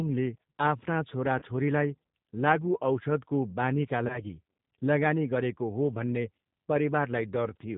लुओङले आफ्ना छोराछोरीलाई लागुऔषधको बानीका लागि लगानी गरेको हो भन्ने परिवारलाई डर थियो।